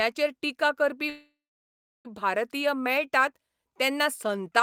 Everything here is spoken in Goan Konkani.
टिका करपी भारतीय मेळटात तेन्ना संताप